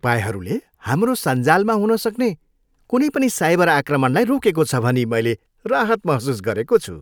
उपायहरूले हाम्रो सञ्जालमा हुनसक्ने कुनै पनि साइबर आक्रमणलाई रोकेको छ भनी मैले राहत महसुस गरेको छु।